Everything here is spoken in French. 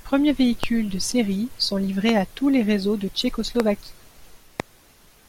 premiers véhicules de série sont livrés à tous les réseaux de Tchécoslovaquie.